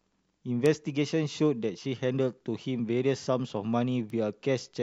investigation show that she hand to him various sums of money via cash